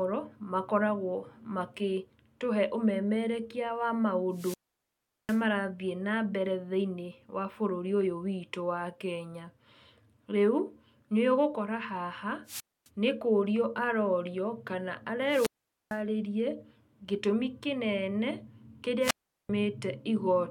makoragwo makĩtũhe ũmemerekia wa maũndũ marathiĩ nambere thĩinĩ wa bũrũri ũyũ wĩtũ wa Kenya. Rĩũ, nĩ ũgũkora haha, nĩ kũrio arorio, kana arerwo atarĩrie, gĩtũmi kĩneene, kĩrĩa gĩtũmĩte igoti